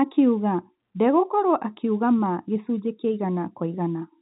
akiuga: "Ndegũkorwo akĩuga maa, gĩcunji kĩa igana kwa igana.